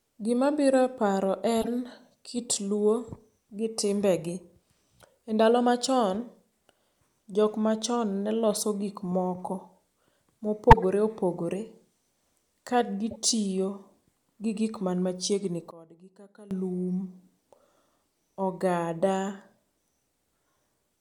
Gima biro eparo en kit luo gi timbegi. Endalo machon jok machon neloso gik moko mopogore opogore ka gitiyo gi gik man machiegni kodgi kaka lum, ogada,